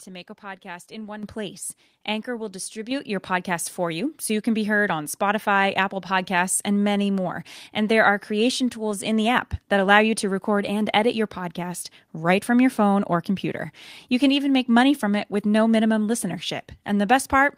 to make a podcast in one place. Anchor will distribute your podcast for you so you can be heard on Spotify, Apple Podcasts, and many more. And there are creation tools in the app that allow you to record and edit your podcast right from your phone or computer. You can even make money from it with no minimum listenership. And the best part,